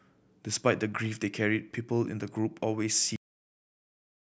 despite the grief they carried people in the group always seemed